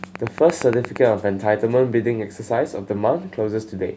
the first Certificate of Entitlement bidding exercise of the month closes today